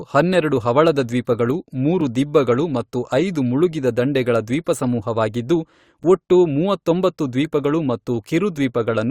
ಹನ್ನೆರಡು ಹವಳದ್ವೀಪಗಳು, ಮೂರು ದಿಬ್ಬಗಳು ಹಾಗೂ ಐದು ಮುಳುಗಿದ ದಂಡೆಗಳ ದ್ವೀಪಸಮೂಹವಾಗಿದ್ದು, ಒಟ್ಟು ಮೂವತ್ತೊಂಬತ್ತು ದ್ವೀಪಗಳು ಮತ್ತು ಕಿರುದ್ವೀಪಗಳನ್ನು